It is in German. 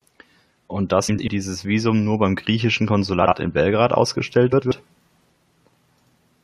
Und dass ihm dieses Visum nur beim griechischen Konsulat in Belgrad ausgestellt wird?